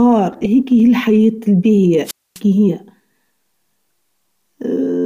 صغار هيك هي الحياة البيئة